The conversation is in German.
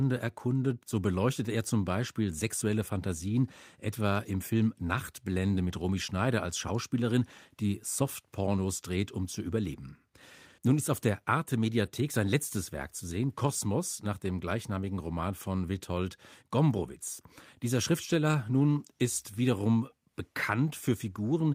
erkundet. So beleuchtete er zum Beispiel sexuelle Fantasien, etwa im Film Nachtblende mit Romy Schneider als Schauspielerin, die Softpornos dreht, um zu überleben. Nun ist auf der Arte Mediathek sein letztes Werk zu sehen, Kosmos, nach dem gleichnamigen Roman von Witold Gombrowitz. Dieser Schriftsteller nun ist wiederum bekannt für Figuren,